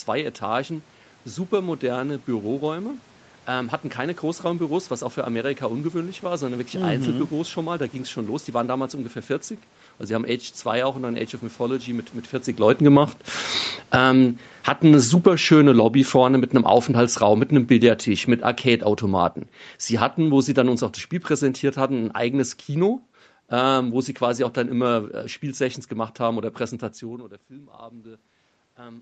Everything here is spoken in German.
zwei Etagen, super moderne Büroräume ähm, hatten keine Großraumbüros, was auch für Amerika ungewöhnlich war, sondern wirklich mhm. Einzelbüros schon mal. Da ging es schon los. Die waren damals ungefähr 40. Also sie haben Age 2 auch und dann Age of Mythology mit, mit 40 Leuten gemacht. Ähm, hatten eine super schöne Lobby vorne mit einem Aufenthaltsraum, mit einem Billardtisch, mit Arcade-Automaten. Sie hatten, wo sie dann uns auch das Spiel präsentiert hatten, ein eigenes Kino, ähm, wo sie quasi auch dann immer äh, Spielsessions gemacht haben oder Präsentationen oder Filmabende. Ähm, was